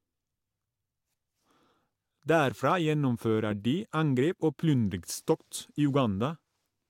Derfra gjennomfører de angrep og plyndringstokt i Uganda.